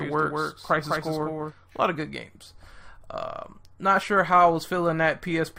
The Works, Crisis Core, a lot of good games. Um, not sure how I was feeling that PSP